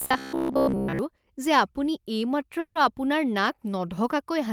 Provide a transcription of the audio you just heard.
বিশ্বাস কৰিব নোৱাৰো যে আপুনি এইমাত্ৰ আপোনাৰ নাক নঢকাকৈ